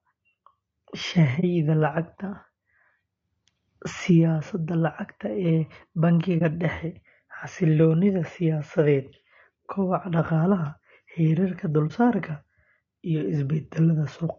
sahayda lacagta, siyaasadda lacagta ee bangiyada dhexe, xasiloonida siyaasadeed, kobaca dhaqaalaha, heerarka dulsaarka, iyo isbeddelada suuqa